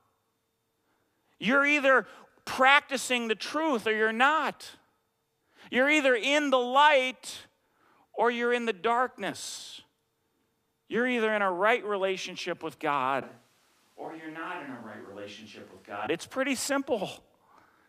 You're either practicing the truth or you're not. You're either in the light or you're in the darkness. You're either in a right relationship with God or you're not in a right relationship with God. It's pretty simple.